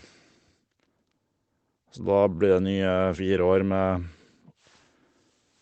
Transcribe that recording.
Så da blir det nye fire år med